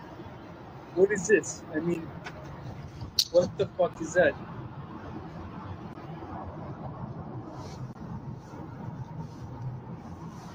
What is this? I mean, what the fuck is that?